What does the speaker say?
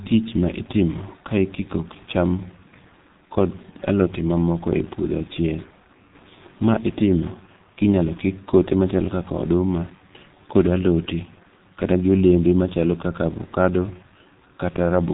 tich ma itimo ka ikiko cham kod alote mamoko e puodho achiel. Ma itimo kinyalo kik kothe machalo kaka oduma kod alote kata gi olembe machalo kaka avacado kata